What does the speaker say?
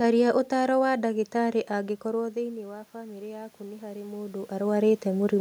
Caria Ũtaaro wa ndagĩtarĩ angĩkorũo thĩinĩ wa bamĩrĩ yaku nĩ harĩ mũndũ ũrũarĩte mũrimũ